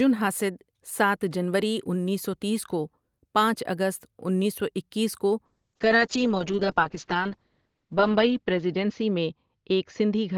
حاسد ساتھ جنوری انیس سو تیس کو پانچ اگست انیس سو اکیس کو کراچی موجودہ پاکستان ، بمبئی پریزیڈنسی میں ایک سندھی